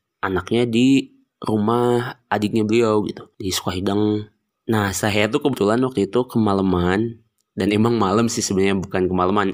anaknya di rumah adiknya beliau gitu di Sukahidang. Nah saya tuh kebetulan waktu itu kemalaman dan emang malam sih sebenarnya bukan kemalaman